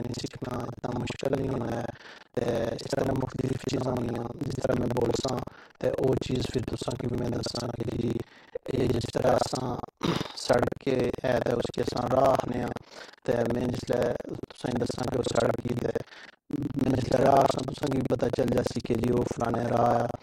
دا سکھنا اتنا مشکل نی ہونا اے، تے اس طرح مختلف چیزاں ہونیاں، جس طرح میں بول ساں تے او چیز میں تساں کی وی دس ساں کے جی اے ای اے جس طرح آں اسساں سڑک کے نال کی اساں را آخنیا آں تے میں جس ویلے تساں کی دس ساں کی او سڑک ای تے میں جس ویلے را آخساں تے تساں کی وی سمجھ آ جاسی کے او را اے آ۔